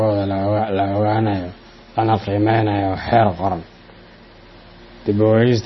la ogaanayo lana qiimeynayo heer qaran. Dib u eegistaani